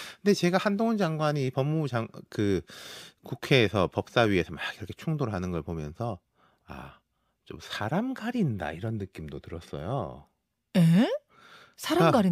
근데 제가 한동훈 장관이 법무부 장그 국회에서 법사위에서 막 이렇게 충돌하는 걸 보면서 아 좀 사람 가린다 이런 느낌도 들었어요. 에? 사람 그러니까 가린다?